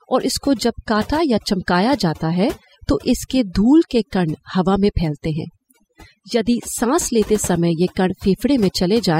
और इसको जब काटा या चमकाया जाता है तो इसके धूल के कण हवा में फैलते हैं यदि सांस लेते समय ये कण फेफड़े में चले जाएं